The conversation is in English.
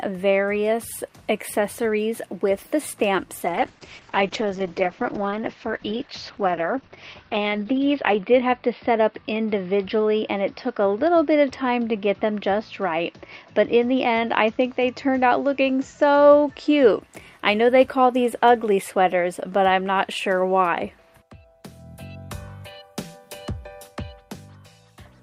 various accessories with the stamp set. I chose a different one for each sweater. And these I did have to set up individually and it took a little bit of time to get them just right. But in the end, I think they turned out looking so cute. I know they call these ugly sweaters, but I'm not sure why.